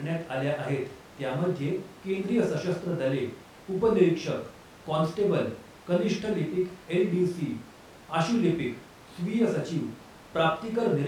करण्यात आल्या आहेत, त्यामध्ये केंद्रीय सशस्त्र दले, उपनिरीक्षक, कॉन्स्टेबल, कनिष्ठ लिपीक एलडीसी, आशुलिपीक, स्वीय सचिव, प्राप्तीकर